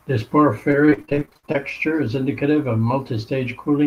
This porphyritic texture is indicative of multi-stage cooling